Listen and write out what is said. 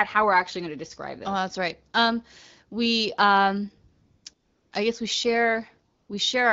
out how we're actually going to describe this. Oh, that's right. Um we um I guess we share we share